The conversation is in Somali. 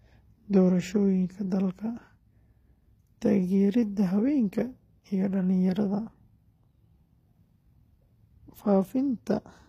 doorashooyinka dalka, taageerida haweenka iyo dhalinyarada,